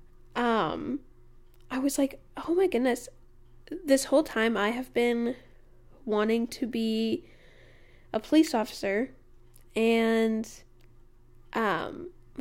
um I was like, "Oh my goodness. This whole time I have been wanting to be a police officer and um